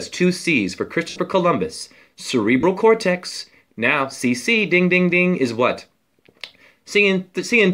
has two C's for Christopher Columbus. Cerebral cortex, now CC, ding ding ding, is what? CN, CN,